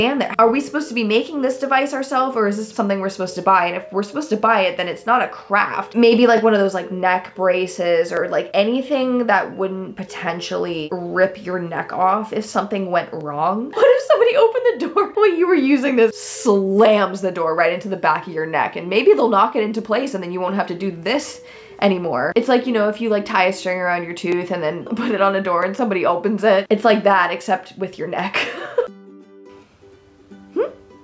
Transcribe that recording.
there? Are we supposed to be making this device ourselves or is this something we're supposed to buy? And if we're supposed to buy it, then it's not a craft. Maybe like one of those like neck braces or like anything that wouldn't potentially rip your neck back off if something went wrong? What if somebody opened the door while you were using this, slams the door right into the back of your neck, and maybe they'll knock it into place and then you won't have to do this anymore. It's like, you know, if you like tie a string around your tooth and then put it on a door and somebody opens it, it's like that except with your neck. hmm?